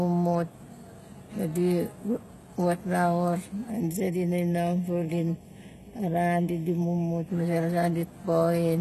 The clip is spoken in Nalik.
mumut ma di wa- wat laxur nandi zait dina inaxam fauling a ran di- di mumut ma zera zan dit poxin,